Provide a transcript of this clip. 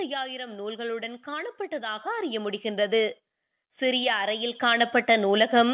இருபத்தையாயிரம் நூல்களுடன் காணப்பட்டதாக அறிய முடிகின்றது சிறிய அறையில் காணப்பட்ட நூலகம்